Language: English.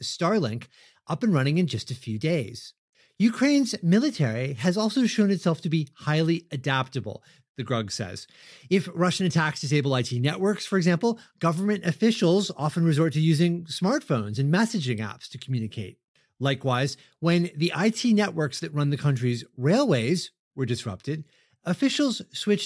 Starlink up and running in just a few days. Ukraine's military has also shown itself to be highly adaptable, the Grugq says. If Russian attacks disable IT networks, for example, government officials often resort to using smartphones and messaging apps to communicate. Likewise, when the IT networks that run the country's railways were disrupted, officials switched